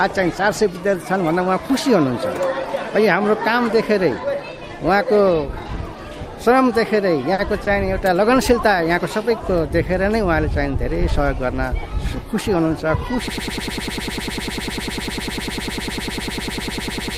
आज चाहिँ चार सय विद्यार्थी छन् भन्दा उहाँ खुसी हुनुहुन्छ अनि हाम्रो काम देखेरै उहाँको श्रम देखेर यहाँको चाहिने एउटा लगनशीलता यहाँको सबैको देखेर नै उहाँले चाहिने धेरै सहयोग गर्न खुसी हुनुहुन्छ खुसी